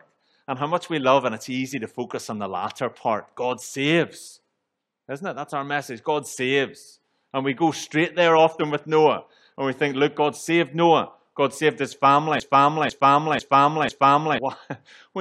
and how much we love, and it's easy to focus on the latter part. God saves, isn't it? That's our message. God saves, and we go straight there often with Noah, and we think, look, God saved Noah. God saved his family. why we